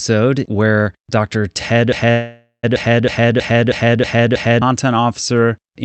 episode where Dr. Ted content officer,